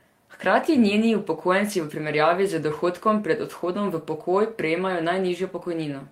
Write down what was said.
Hkrati njeni upokojenci v primerjavi z dohodkom pred odhodom v pokoj prejemajo najnižjo pokojnino.